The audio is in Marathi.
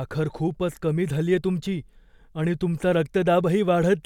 साखर खूपच कमी झालीये तुमची आणि तुमचा रक्तदाबही वाढत